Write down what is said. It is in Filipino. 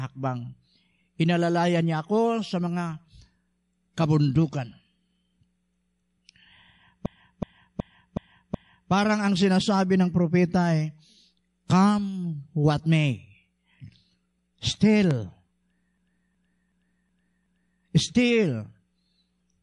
hakbang. Inalalayan niya ako sa mga kabundukan. Parang ang sinasabi ng propeta ay, Come what may. Still, still,